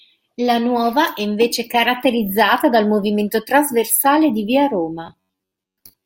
La nuova è invece caratterizzata dal movimento trasversale di via Roma.